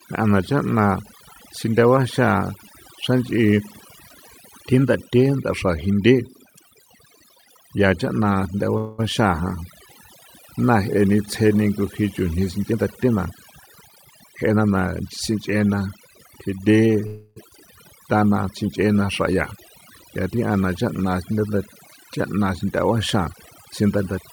Jꞌana chjaꞌna xindhegua xa xranchi thi ndathe ndhaxra jindhe ya chaꞌna naguaxa jꞌa, na jeꞌeni tseni jnguji chujni sinche nda thena, jꞌena na sinche ndana sinche na xra ya, ya thi jaꞌna chaꞌna sindhenda chaꞌna sindheguaxa sindhendathe